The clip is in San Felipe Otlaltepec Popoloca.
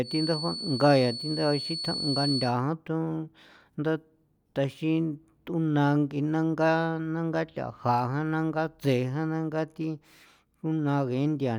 thi ndaju'a ngaya thi nda bixin ntha nga nthanthu nda thaxin tunnangi nangaa nangaa ntha jaa jan, nangaa tsee jan, nangaa thi juna ngee thian